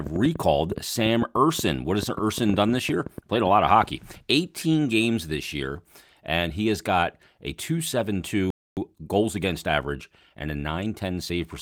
recalled Sam Ersson. What has Ersson done this year? Played a lot of hockey. 18 games this year, and he has got a 272 goals against average and a 910 save